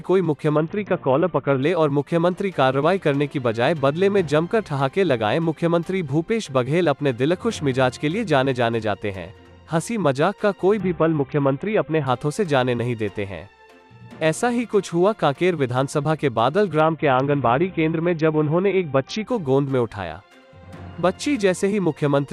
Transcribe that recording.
कोई मुख्यमंत्री का कॉलर पकड़ ले और मुख्यमंत्री कार्रवाई करने की बजाय बदले में जमकर ठहाके लगाए मुख्यमंत्री भूपेश बघेल अपने दिलखुश मिजाज के लिए जाने जाने जाते हैं हंसी मजाक का कोई भी पल मुख्यमंत्री अपने हाथों से जाने नहीं देते हैं ऐसा ही कुछ हुआ कांकेर विधानसभा के बादल ग्राम के आंगनबाड़ी केंद्र में जब उन्होंने एक बच्ची को गोंद में उठाया बच्ची जैसे ही मुख्यमंत्री